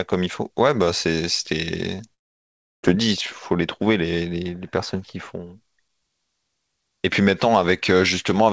comme il faut. Ouais, bah c'est- c'était te dis, il faut les trouver, les, les, les personnes qui font. Et puis maintenant, avec euh, justement,